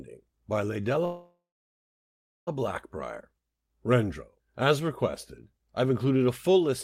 by Ladella Black-Briar. Rendro. As requested, I've included a full listing